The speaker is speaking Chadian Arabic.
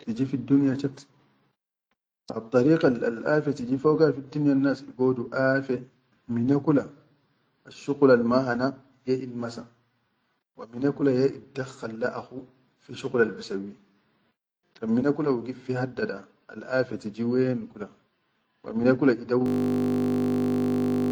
fiddunya chat addariqa alafe tiji foga fiddunya annas igodu afe mine kula asshuqul al ma hana ya ilmasa wa mine kula ya iddakkhal le akhu fisshuqul al bisawwi kan mine kula wigif fi hadda da al afe tiji wen kula wa mine kula idawwiral tidor